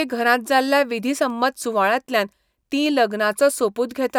घरांत जाल्ल्या विधिसम्मत सुवाळ्यांतल्यान तीं लग्नाचो सोपूत घेतात.